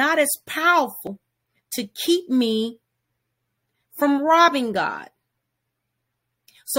as powerful to keep me from robbing God.